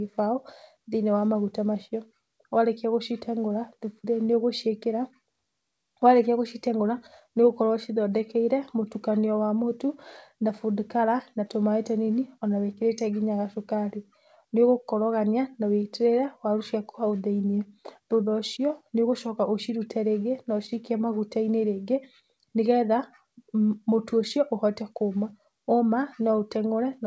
kĩbaũ thĩinĩ wa maguta macio. Warĩkia gũciteng'ũra nĩ ũgũkorwo ũcithondekeire mũtukanio wa mũtu na food color ona tũmaĩ tũnini ona wĩkĩrĩte nginya gacukari, nĩ ũgũkorogania na woitĩrĩre waru ciaku hau thĩinĩ, thutha ũcio nĩ ũgũcoka ũcikie rĩngĩ na ũcicokie maguta-inĩ rĩngĩ nĩgetha mũtu ũcio ũhote kũma, woma no ũteng'ure na